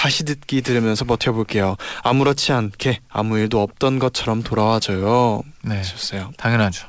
다시 듣기 들으면서 버텨볼게요. 아무렇지 않게 아무 일도 없던 것처럼 돌아와줘요. 네. 하셨어요. 당연하죠.